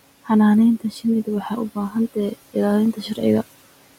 Xannaanada shinnidu waxay u baahan tahay ilaalin sharci.